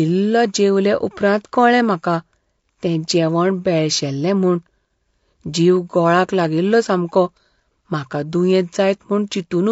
इल्लो जेवले उपरांत कळ्ळें म्हाका तें जेवण भेळशेल्लें म्हूण. जीव गोळाक लागिल्लो सामको म्हाका दुयेंत जायत म्हूण चिंतूनच.